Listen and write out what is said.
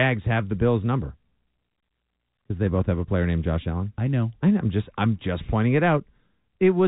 Jags have the Bills number because they both have a player named Josh Allen. I know. I know. I'm just I'm just pointing it out. It was